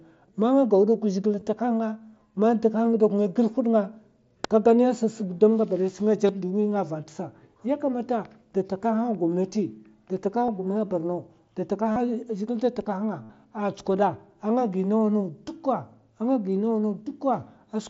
man ngaw dok zhègila takaha'nga, ma takaha'nga nga gir hud nga. kaga ni sas gudam gabadayas nga jakd wi'nga va ntsa yakamta da takaha'nga gomnati, da takaha'nga gomna borno, zhèhil da takah'nga an tsukwada a nga gi nawa nawa duka, a nga gi nawa nawa duka a